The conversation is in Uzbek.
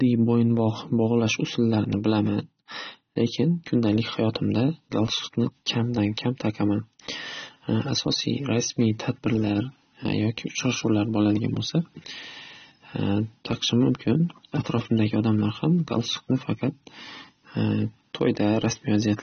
bo'yn bog' bo'lash usullarini bilaman, lekin kundalik hayotimda galstukni kamdan kam taqaman. Asosiy rasmiy tadbirlar yoki uchrashuvlar bo'ladigan bo'lsa taqishim mumkin. Atrofimdagi odamlar ham galstukni faqat to'yda rasmiy